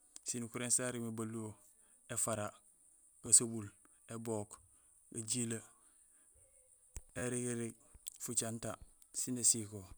Sinukuréén sarégmé baluho: éfara, gasobul, ébook, éjilee, érigirig, fucinta sén ésiko.